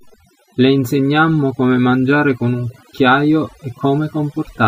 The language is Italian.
Le insegnammo come mangiare con un cucchiaio, e come comportarsi.